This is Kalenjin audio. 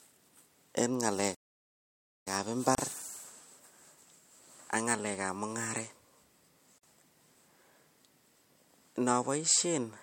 eng ngalekab imbar ak ngalekab mungaret. Inoboisien